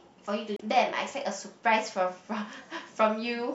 for you to damn I expect a surprise from from from you